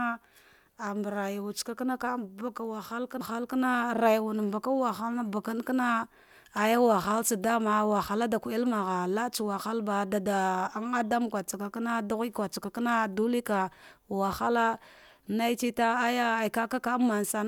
ambarayuwa tsa kai kabaka wahal wahalkana mbakum wahaha bakankana aya waltsadama da kulel magha laatsa wahalba dada dan adam kutsakana, dughade kwatsa kana guleka wahala naitsala kakamasana